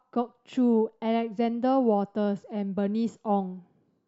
Geok Choo Alexander Wolters and Bernice Ong